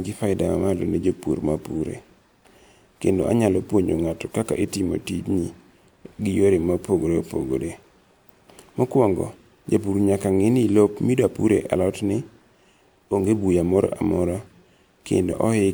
gi faida ma malo ne jaur mapure. Kendo anyalo puonjo ng'ato kaka itimo tijni gi yore mopogore opogore. Mokwongo japur nyaka ng'e ni lop midwa pure alot ni onge buya moro amora kendo ohike